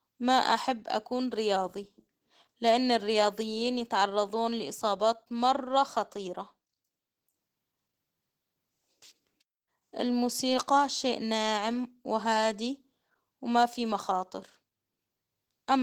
ما أحب أكون رياظي، لأن الرياظيين يتعرظون لإصابات مرة خطيرة، الموسيقى شيء ناعم وهادي، وما في مخاطر أما